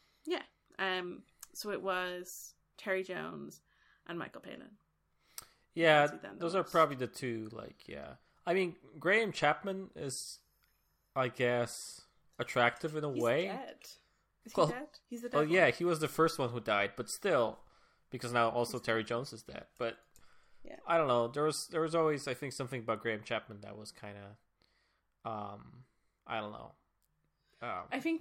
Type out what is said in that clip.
yeah. Um. So it was Terry Jones and Michael Palin. Yeah, those most. are probably the two. Like, yeah, I mean, Graham Chapman is, I guess, attractive in a He's way. Dead. Is well, he dead? He's the devil. Well, yeah, he was the first one who died, but still, because now also Terry Jones is dead. But yeah. I don't know. There was there was always I think something about Graham Chapman that was kind of, um, I don't know. Um, I think